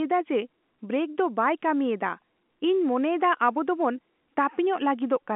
ᱮᱫᱟ ᱡᱮ ᱵᱨᱮᱠ ᱫᱚ ᱵᱟᱭ ᱠᱟᱹᱢᱤ ᱮᱫᱟ ᱾ ᱤᱧ ᱢᱚᱱᱮᱭᱮᱫᱟ ᱟᱵᱚ ᱫᱚ ᱵᱚᱱ ᱛᱟᱹᱯᱤᱧᱚᱜ ᱞᱟᱹᱜᱤᱫᱚᱜ